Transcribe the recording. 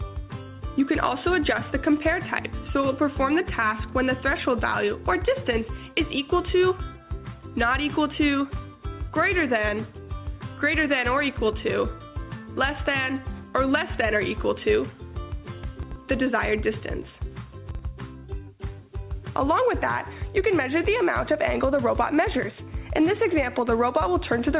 You can also adjust the compare type so it will perform the task when the threshold value or distance is equal to, not equal to, greater than, greater than or equal to, less than, or less than or equal to the desired distance. Along with that, you can measure the amount of angle the robot measures. In this example, the robot will turn to the